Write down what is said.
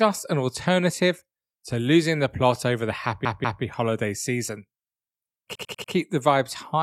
an alternative to losing the plot over the happy holiday season. Keep the vibes high